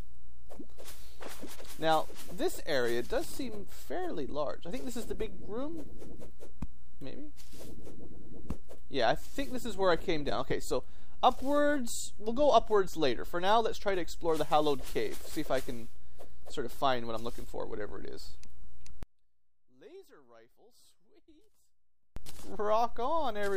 Now, this area does seem fairly large. I think this is the big room? Maybe? Yeah, I think this is where I came down. Okay, so upwards, we'll go upwards later. For now, let's try to explore the Hallowed Cave. See if I can sort of find what I'm looking for, whatever it is. Laser rifle? Sweet! Rock on,